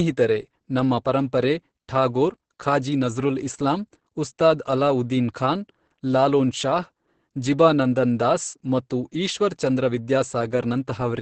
ಸ್ನೇಹಿತರೇ, ನಮ್ಮ ಪರಂಪರೆ, ಠಾಗೋರ್, ಖಾಜಿ ನಝ್ರುಲ್ ಇಸ್ಲಾಂ, ಉಸ್ತಾದ್ ಅಲಾಉದ್ದೀನ್ ಖಾನ್, ಲಾಲೊನ್ ಶಾಹ್, ಜಿಬಾನಂದನ್ ದಾಸ್ ಮತ್ತು ಈಶ್ವರ್ ಚಂದ್ರ ವಿದ್ಯಾ ಸಾಗರ್ ನಂತಹವರಿಂದ